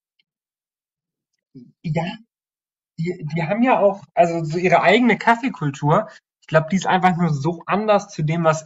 Ja, die die haben ja auch also, so ihre eigene Kaffeekultur. Ich glaube, die ist einfach nur so anders zu dem, was